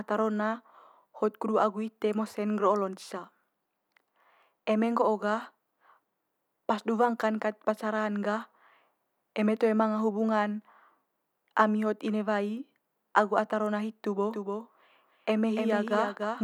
atarona hot kudu agu ite mose'n ngger olo'n cisa. Eme nggo'o gah pas du wangka'n kat pacaran gah eme toe manga hubungan ami hot inewai agu atarona hitu bo eme hia gah